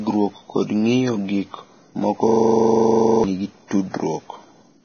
tiegruok kod ng’iyo gik moko nigi tudruok.